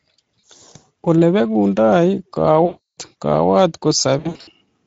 Olepekundoi kawot ,kawot kosape